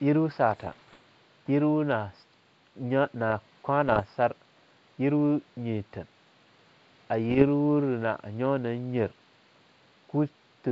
yerwa satan, yerwa [sound from the speaker] nakwa nasar, yerwa nyethan, ayerwara nanyo nanyar, kutha